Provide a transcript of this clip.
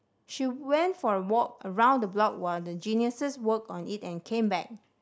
she went for a walk around the block while the Geniuses worked on it and came back